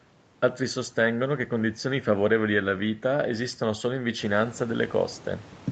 Altri sostengono che condizioni favorevoli alla vita esistono solo in vicinanza delle coste.